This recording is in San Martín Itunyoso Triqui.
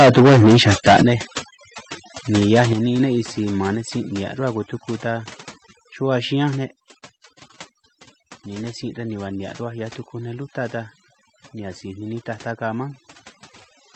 tukuej nej chata' nej, ni hiaj ni ni'in ne' isi man nej sin' nihia rruba kutuku, ta rruhua chiñán' ne' ni nej sin' ta ni ba nihia rruba hiaj tukuj nej luta taj ni asij ni nita ta ka mánj.